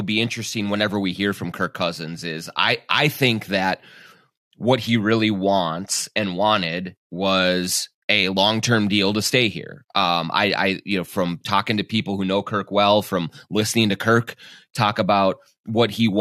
be interesting whenever we hear from Kirk Cousins is I I think that what he really wants and wanted was a long-term deal to stay here. Um, I, I, you know, from talking to people who know Kirk well, from listening to Kirk talk about what he